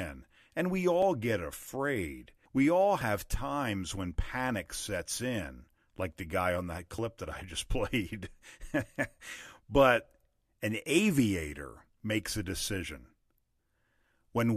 in, and we all get afraid. We all have times when panic sets in like the guy on that clip that I just played. but an aviator makes a decision. When